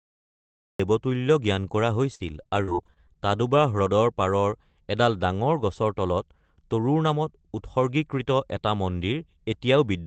দেৱতুল্য জ্ঞান কৰা হৈছিল আৰু তাডোবা হ্ৰদৰ পাৰৰ এডাল ডাঙৰ গছৰ তলত তৰুৰ নামত উৎসৰ্গীকৃত এটা মন্দিৰ এতিয়াও